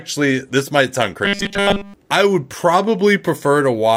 actually, this might sound crazy, John, I would probably prefer to